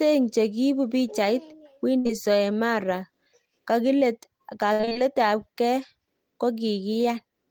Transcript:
chekiipu pichait, WindySoemara kakilet ap nge kokokiyan.